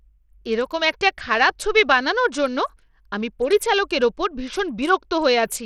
এরকম একটা খারাপ ছবি বানানোর জন্য আমি পরিচালকের ওপর ভীষণ বিরক্ত হয়ে আছি।